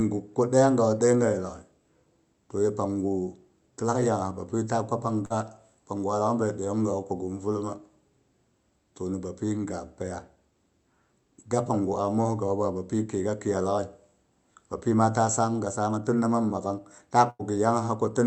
nyimgu ku ɗaiya gawu ɗaigaye laaghai to ye pangu ti lack yaas bapi ta kwa pang ga pang gu alak bai ɗayangawu ta kwa pang ga ghin vulumma to ni bapi gab paiyah ga pang gu a mhosgawu ba bapi why ga khiya laaghai, bapi ma ta sam ga samma tin na mang mabbang takh ku ghi yaassa ko